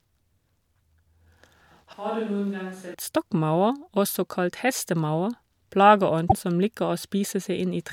Har du noen gang sett stokkmaur, også kalt hestemaur, plageånden som liker å spise seg inn i